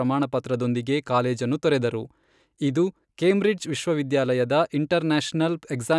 ಪ್ರಮಾಣಪತ್ರದೊಂದಿಗೆ ಕಾಲೇಜನ್ನು ತೊರೆದರು, ಇದು ಕೇಂಬ್ರಿಡ್ಜ್ ವಿಶ್ವವಿದ್ಯಾಲಯದ ಇಂಟರ್ನ್ಯಾಷನಲ್